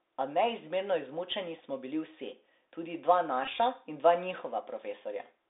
A neizmerno izmučeni smo bili vsi, tudi dva naša in dva njihova profesorja.